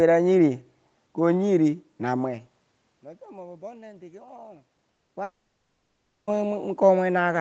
bwira nyiko nyiri, nam mwe no kebmwebo bol nentiri ki oh- ohghe mwo komwe naka